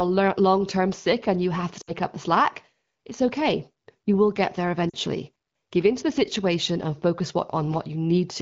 on long term sick and you have to take up the slack, it's okay. You will get there eventually. Give into the situation and focus on what you need